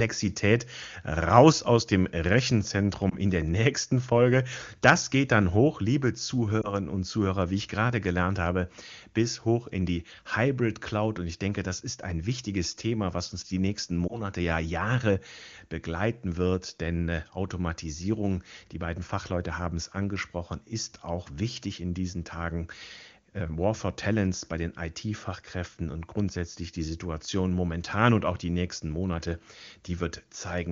Komplexität raus aus dem Rechenzentrum in der nächsten Folge. Das geht dann hoch, liebe Zuhörerinnen und Zuhörer, wie ich gerade gelernt habe, bis hoch in die Hybrid Cloud. Und ich denke, das ist ein wichtiges Thema, was uns die nächsten Monate, ja Jahre begleiten wird, denn äh, Automatisierung, die beiden Fachleute haben es angesprochen, ist auch wichtig in diesen Tagen. Äh, War for Talents bei den IT-Fachkräften und grundsätzlich die Situation momentan und auch die nächsten Monate, die wird zeigen,